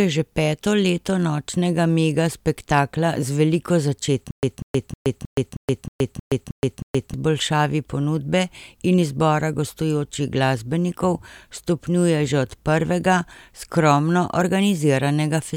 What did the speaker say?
je že peto leto nočnega mega spektakla z veliko začetnico, izboljšavi ponudbe in izbora gostujočih glasbenikov stopnjuje že od prvega skromno organiziranega